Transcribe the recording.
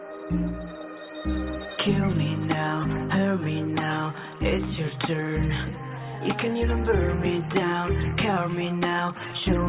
Kill me now, hurry now, it's your turn You can even burn me down, cover me now, show